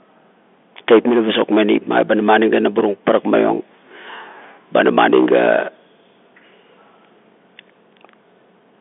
teip mila pasokmeng neip ma eba namaning g